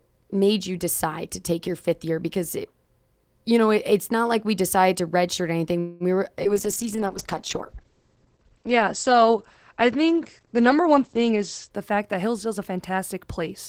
made you decide to take your fifth year because it you know, it, it's not like we decided to redshirt anything. We were it was a season that was cut short. Yeah, so I think the number one thing is the fact that Hillsdale's a fantastic place